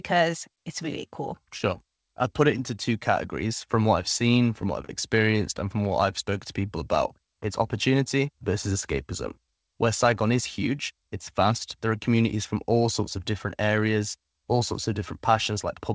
because it's really cool. Sure. I put it into two categories from what I've seen, from what I've experienced, and from what I've spoken to people about. It's opportunity versus escapism. Where Saigon is huge, it's vast, there are communities from all sorts of different areas, all sorts of different passions like